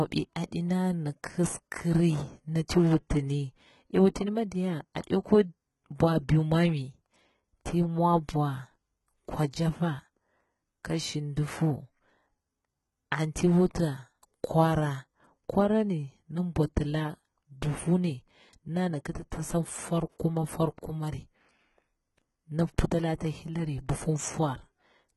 mwabi aɗi nana kisi kiri nati iyi wutini, i wutini madiya aɗe kwa bwa biu ma mai, ti mwa bwa kwajaffa, ka shindiffu anti wuta kwara, kwarani nɗi bwatala buhu ni na na kiti tasa fwar kumar fwarkumari ndi putalari ata hilari buhu fwar